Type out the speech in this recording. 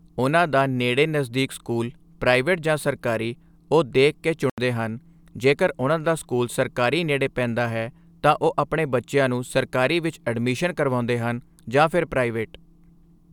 ਉਨ੍ਹਾਂ ਦਾ ਨੇੜੇ ਨਜ਼ਦੀਕੀ ਸਕੂਲ ਪ੍ਰਾਈਵੇਟ ਜਾਂ ਸਰਕਾਰੀ ਉਹ ਦੇਖ ਕੇ ਚੁਣਦੇ ਹਨ ਜੇਕਰ ਉਨ੍ਹਾਂ ਦਾ ਸਕੂਲ ਸਰਕਾਰੀ ਨੇੜੇ ਪੈਂਦਾ ਹੈ ਤਾਂ ਉਹ ਆਪਣੇ ਬੱਚਿਆਂ ਨੂੰ ਸਰਕਾਰੀ ਵਿੱਚ ਐਡਮੀਸ਼ਨ ਕਰਵਾਉਂਦੇ ਹਨ ਜਾਂ ਫਿਰ ਪ੍ਰਾਈਵੇਟ